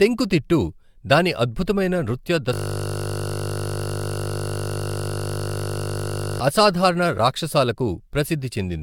తెంకుతిట్టు దాని అద్భుతమైన నృత్య అసాధారణ రాక్షసాలకు ప్రసిద్ధి చెందింది.